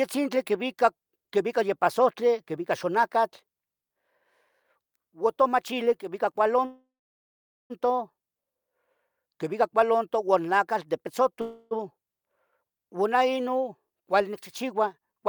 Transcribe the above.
yehtzintli quivica, ipasohtlih, quivica xonacatl. Uoh tomachili quiuica coalantoh, quiuica coalantoh uo nacatl de pitzotoh uo neh Iion cuali nechihchiua.